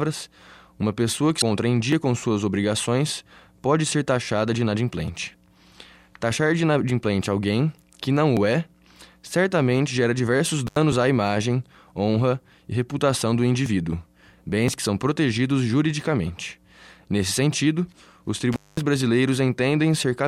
uma pessoa que encontra em dia com suas obrigações pode ser taxada de inadimplente. Taxar de inadimplente alguém que não o é certamente gera diversos danos à imagem, honra e reputação do indivíduo, bens que são protegidos juridicamente. Nesse sentido, os tribunais brasileiros entendem ser